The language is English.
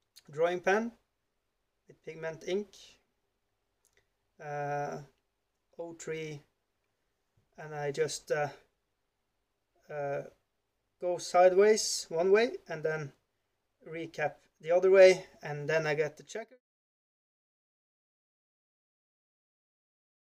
drawing pen with pigment ink. Uh, 03 and I just uh, uh, go sideways one way and then recap the other way and then I get the checkers then I just use the colors and uh,